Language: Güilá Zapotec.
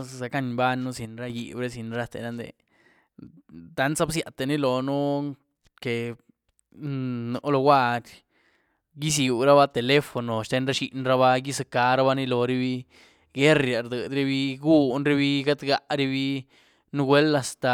zac' gan ibanyën zin ra giieb re, sin rate ra ndé? Tanzá bzíate ni loóhën, que nú luguary gyízieuruba telefono xten ra zhinyraba, izacaraba ni lorubi guerría rdiedrabi, guúnrabi, gadgarubi, nugwel hasta